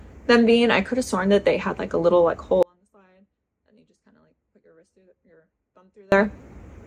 them being. I could have sworn that they had like a little like hole there.